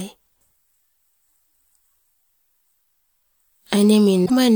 aine min omain